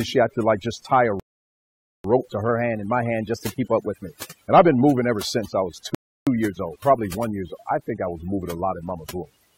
she had to like just tie a rope to her hand and my hand just to keep up with me. And I've been moving ever since I was two years old, probably one years old. I think I was moving a lot in mama's womb.